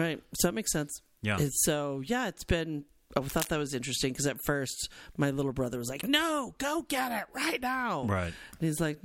Right. So that makes sense. Yeah. And so, yeah, it's been. I thought that was interesting because at first my little brother was like, no, go get it right now. Right. And he's like,